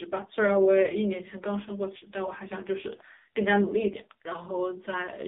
吧。虽然我也一年前刚升过职，但我还想就是更加努力一点，然后再